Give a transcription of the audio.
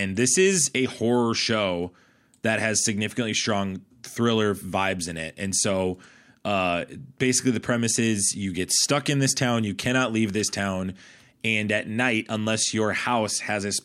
And this is a horror show that has significantly strong thriller vibes in it. And so uh, basically, the premise is you get stuck in this town, you cannot leave this town, and at night, unless your house has a